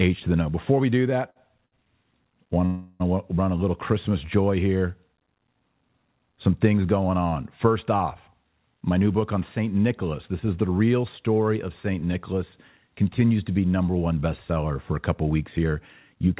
H to the no. Before we do that, want to run a little Christmas joy here. Some things going on. First off, my new book on St. Nicholas. This is the real story of St. Nicholas. Continues to be number one bestseller for a couple weeks here. You